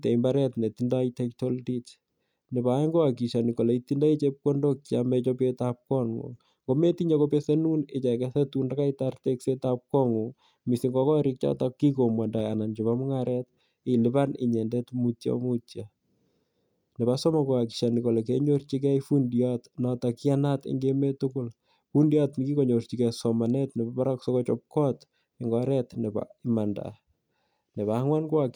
mitei mbaret netindai Title deed. Nepo aeng' ko akikishani kole itindai chepkondok che yame chopet ap kong'ung'. Ak ngome tinye kopesenun icheget si tun ko kaitar teskset ap kong'ung' missing' ko kariik chotok kikombwandai anan chepo mung'aret ilipan inyendet mutya mutya. Nepo somok ko akikishani kole kenyorchigej fundiyat notok ne iyanat eng' emet tugul. Funidiyat ne kikonyorchigei somanet nepo parak aikochop kot eng' oret nepa imanda. Nepo ang'wan